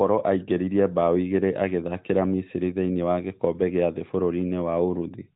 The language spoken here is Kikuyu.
aingeririe mbaũ igĩrĩ agĩthakĩra misiri thĩini wa gikombe gĩa thĩ bũrũrinĩ wa ũruthi